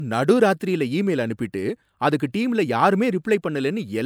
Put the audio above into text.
நடு ராத்திரில ஈமெயில் அனுப்பிட்டு அதுக்கு டீம்ல யாருமே ரிப்ளை பண்ணலேன்னு